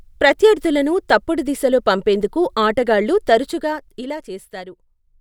ప్రత్యర్థులను తప్పుడు దిశలో పంపేందుకు ఆటగాళ్లు తరచుగా ఇలా చేస్తారు.